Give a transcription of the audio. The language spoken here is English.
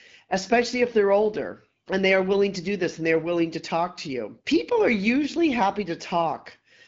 especially if they're older and they are willing to do this and they are willing to talk to you. People are usually happy to talk